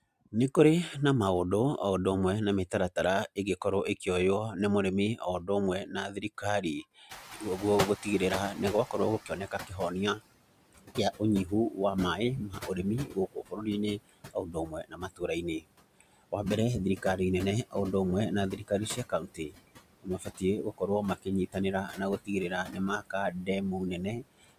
Nĩ kũrĩ na maũndũ, o ũndũ ũmwe na mĩtaratara ĩngĩkorwo ĩkĩoywo nĩ mũrĩmi o ũndũ ũmwe na thirikari, koguo gũtigĩrĩra nĩgwakorwo gũkĩoneka kĩhonia kĩa ũnyihu wa maĩ ma ũrĩmi gũkũ bũrũri-inĩ o ũndũ ũmwe na matũra-inĩ, wambere thirikari nene o úndú ũmwe na thirikari cia kauntĩ, nĩmabatiĩ gúkorwo makĩnyitanĩra na gũtigĩrĩra nĩmaka ndemu nene